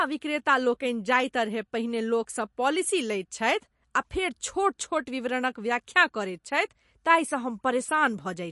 विक्रेता लोकनि जाहि तरहेँ पहिने लोकसँ पॉलिसी लैत छथि आ फेर छोट छोट विवरणक व्याख्या करैत छथि ताहिसँ हम परेशान भऽ जाइत